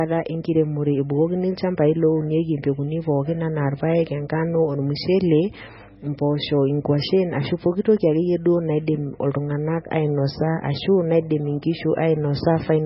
enkata enkiremore ebukokini lchambai ompekuni pookin anaa irpaek, onkano ,ormushele, mpoosho ,nkwashen ashu pooki toki ake duo iyie nadim ltunganak ainosa ashu naidim nkishu ainosa final